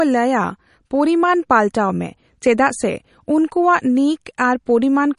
ᱞᱟᱹᱭᱟ ᱯᱚᱨᱤᱢᱟᱱᱱ ᱯᱟᱞᱴᱟᱣᱢᱮ ᱪᱮᱫᱟᱜᱥᱮ ᱩᱱᱠᱩᱣᱟᱜ ᱱᱤᱠ ᱟᱨ ᱯᱚᱨᱤᱢᱟᱱ